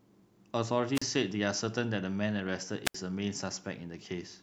authorities said they are certain that the man arrested is a main suspect in the case